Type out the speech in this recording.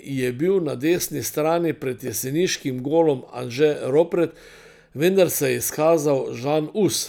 je bil na desni strani pred jeseniškim golom Anže Ropret, vendar se je izkazal Žan Us.